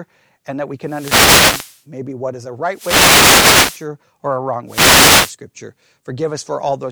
and that we can understand maybe what is a right way to handle the scripture or a wrong way to handle the scripture. Forgive us for all the